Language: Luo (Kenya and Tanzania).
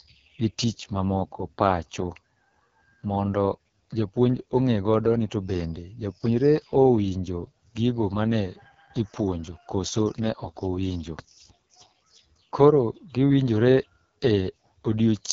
gi tich mamoko pacho mondo japuonj ong'e godo ni to bende japuonjre owinjo gigo mane ipuonjo koso ne ok owinjo. Koro giwinjore e